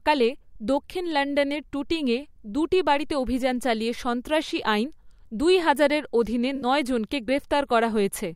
সকালে, দক্ষিণ লন্ডনের টুটিংয়ে দুটি বাড়িতে অভিযান চালিয়ে সন্ত্রাসী আইন দুই হাজারের অধীনে নয় জনকে গ্রেপ্তার করা হয়েছে।